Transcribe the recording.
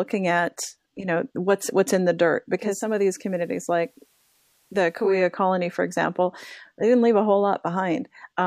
looking at, you know, what's what's in the dirt because some of these communities like the Kaweah colony, for example, they didn't leave a whole lot behind.